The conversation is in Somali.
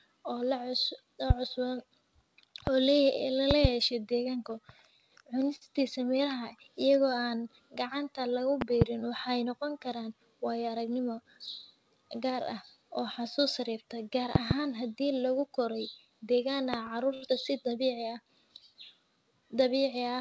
oo lala yeesho deegaanka. Cunista mirahan iyaga oo aan gacanta lagu beerin waxay noqon kartaa waayo-aragnimo gaar ah oo xasuus reebta, gaar ahaan haddii lagu koray deegaan ay carruurtu si dabiici